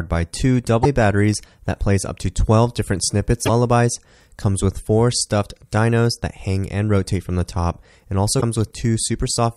by two AA batteries that plays up to 12 different snippets lullabies, comes with four stuffed dinos that hang and rotate from the top, and also comes with two super soft